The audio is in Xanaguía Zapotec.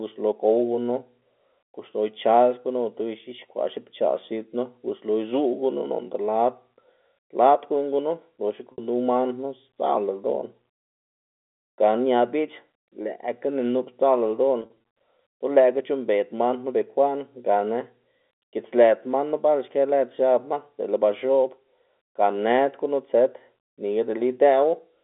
guslo gow gunu guslo ichas gunu ota ix̱ixkwaꞌ xipchaꞌs x̱id knu guslo izuꞌw gunu noꞌnda lad lad guꞌnn gunu, loxna gunu man knu sdzaꞌlda ldoꞌná gana ña biꞌch lëꞌkga ni nup sdzaꞌlda ldoꞌná lo lëꞌkga c̲h̲uꞌnnbeꞌd man knu bekwaꞌn gana gitslëd man knu bal xkë lëd x̱abma dele ba x̱oꞌb ga nëd gunu tsëp, nika dele idëꞌwu